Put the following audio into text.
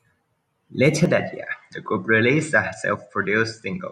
Later that year, the group released a self-produced single,